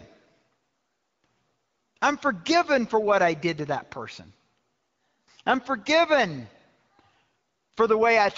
I'm forgiven for what I did to that person. I'm forgiven for the way I